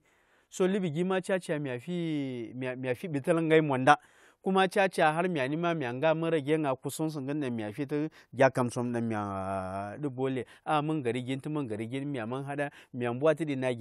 a lep gyima cá: cà mə ndər ŋn ghai mani ma mə ŋyar mə panyi kusunsu ŋin da ma fi tə gya kamtsənon ɗaŋ miah duu